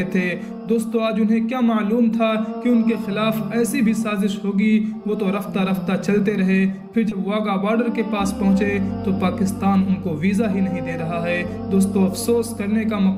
थे दोस्तों आज उन्हें क्या मालूम था कि उनके खिलाफ ऐसी भी साजिश होगी वो तो रफ्त रफ्ता रफ्ता चलते रहे फिर जब वाघा बॉर्डर के पास पहुंचे तो पाकिस्तान उनको वीज़ा ही नहीं दे रहा है दोस्तों अफसोस करने का